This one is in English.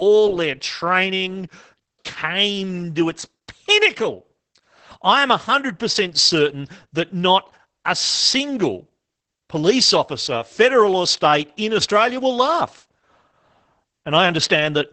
all their training came to its pinnacle. I am 100% certain that not a single police officer, federal or state, in Australia will laugh. And I understand that